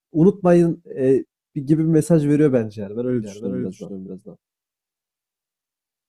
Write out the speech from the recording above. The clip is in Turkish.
unutmayın e, bir gibi bir mesaj veriyor bence yani. Ben öyle düşünüyorum biraz daha.